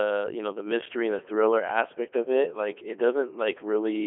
the you know the mystery and the thriller aspect of it. Like it doesn't like really.